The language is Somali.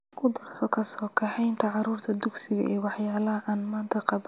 ku darso ka soo kaxaynta carruurta dugsiga iyo waxyaalaha aan maanta qabanayo